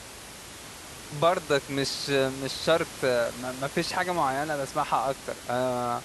برضك مش مش شرط ما ما فيش حاجة معينة بسمعها أكتر أنا